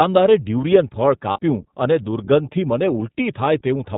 દુકાનદારે durian ફળ કાપ્યું અને દુર્ગંધથી મને ઊલટી થાય તેવું થવા